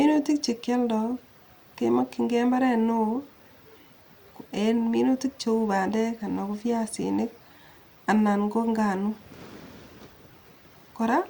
minutik chekioldo kemakyinge mbaret neo en minutik cheu pandek anan ko piasinik ana ko nganuuk, kora